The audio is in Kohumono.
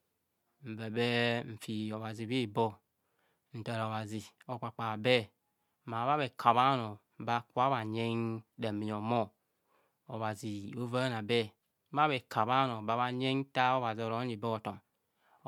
nva bee nfi obhoizi bhizo, nta obhazi ho kpakpaa bee, maa bha bhekape anoo bha kubho bha nyeng rama ohumo obhazi hovanaa bee, bha bhe kabhe anọọ bha nyeng nta obhazi oronyi bee hotom